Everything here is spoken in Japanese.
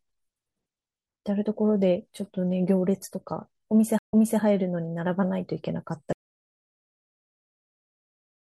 至るところで、ちょっとね、行列とか、お店入るのに並ばないといけなかった